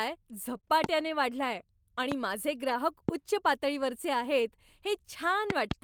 झपाट्यानं वाढलाय आणि माझे ग्राहक उच्च पातळीवरचे आहेत हे छान वाटतं.